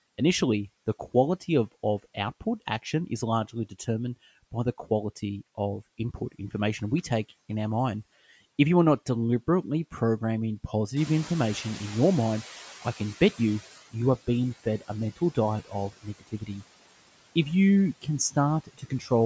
Initially, the quality of, of output action is largely determined by the quality of input information we take in our mind. If you are not deliberately programming positive information in your mind, I can bet you you are being fed a mental diet of negativity. If you can start to control